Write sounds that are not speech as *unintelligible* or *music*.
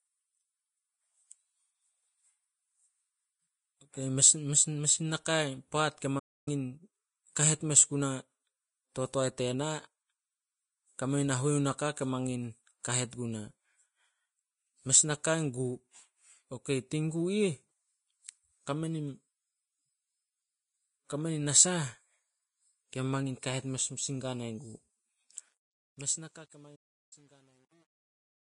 *unintelligible* in nakai paat ke mangin kahet guna to toae tena. Kame nin nahuenu naka ke mangin kahet guna. Mes naka in gu. Okei, tin gu ih, kame nin nasah ke mangin kahet *unintelligible* sin guana in gu. Mes naka ke mangin sin gana in gu,